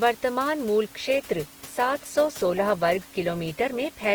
वर्तमान मूल क्षेत्र सात सौ सोलह वर्ग किलोमीटर में फैला